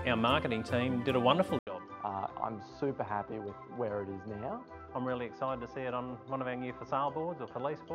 our marketing team did a wonderful job. Uh, I'm super happy with where it is now. I'm really excited to see it on one of our new for sale boards or for lease